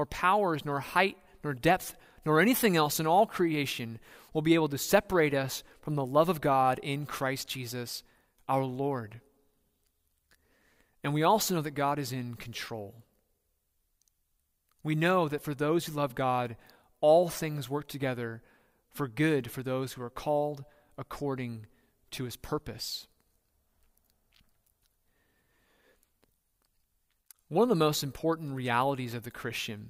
powers, nor height, nor depth, nor anything else in all creation will be able to separate us from the love of God in Christ Jesus our Lord. And we also know that God is in control. We know that for those who love God, all things work together for good for those who are called according to his purpose. One of the most important realities of the Christian,